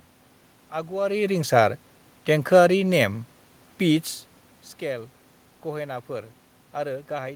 - आगुआरि रिंसार, देंखोआरि नेम, पिट्स, स्केल, ग'हेनाफोर, आरो गाहाय